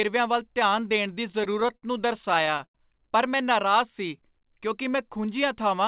ਵੇਰਵਿਆਂ ਵੱਲ ਧਿਆਨ ਦੇਣ ਦੀ ਜ਼ਰੂਰਤ ਨੂੰ ਦਰਸਾਇਆ ਪਰ ਮੈਂ ਨਾਰਾਜ਼ ਸੀ ਕਿਉਂਕਿ ਮੈਂ ਖੁੰਝੀਆਂ ਥਾਵਾਂ